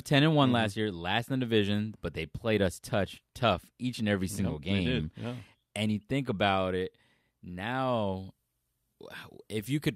ten and one mm-hmm. last year, last in the division, but they played us touch tough each and every single game. Yeah. And you think about it now, if you could